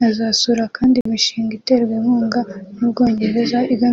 Azasura kandi imishinga iterwa inkunga n’u Bwongereza igamije